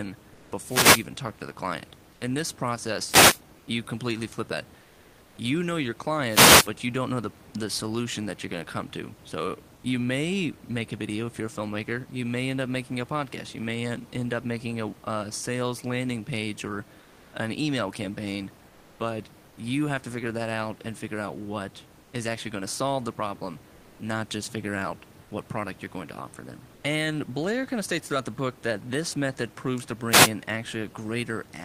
before you even talk to the client. In this process, you completely flip that. You know your client, but you don't know the, the solution that you're going to come to. So you may make a video if you're a filmmaker. You may end up making a podcast. You may end up making a, a sales landing page or an email campaign, but you have to figure that out and figure out what is actually going to solve the problem, not just figure out what product you're going to offer them. And Blair kind of states throughout the book that this method proves to bring in actually a greater